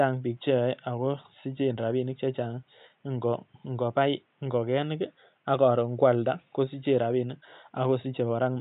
chang biik cheyoe akosichen rapinik chechang ngopai ngokenik akoron kwalda kosichen rapinik akosiche kora